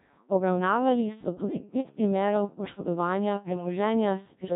Obravnavali so tudi pet primerov poškodovanja premoženja s